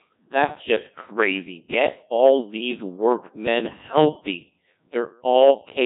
that's just crazy. Get all these workmen healthy. They're all